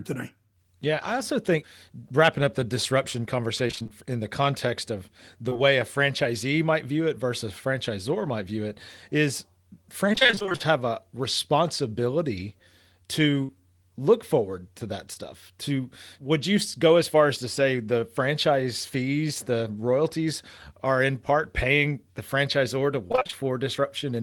today. Yeah, I also think wrapping up the disruption conversation in the context of the way a franchisee might view it versus franchisor might view it is franchisors have a responsibility to look forward to that stuff to would you go as far as to say the franchise fees the royalties are in part paying the franchisor to watch for disruption